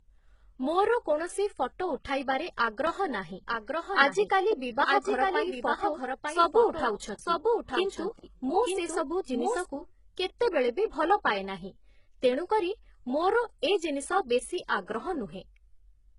ମୋ'ର କୌଣସି ଫଟୋ ଉଠାଇବାରେ ଆଗ୍ରହ ନାହିଁ, ଆଜିକାଲି ବିବାହଘର ପାଇଁ ଫଟୋ ସବୁ ଉଠାଉଛନ୍ତି କିନ୍ତୁ ମୁଁ ସେ ସବୁ ଜିନିଷକୁ କେତେବେଳେ ବି ଭଲ ପାଏନାହିଁ, ତେଣୁ କରି ମୋ'ର ଏ ଜିନିଷ ବେଶୀ ଆଗ୍ରହ ନୁହେଁ ।